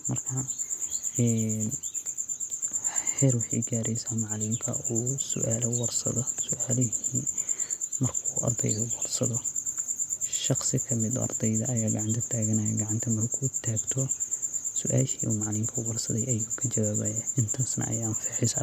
marka heer wexey garen inu macalinka sualo warsado ardeyda shaqsi kamid ah neh uu gacanta tagto oo suasha macalinka weydiye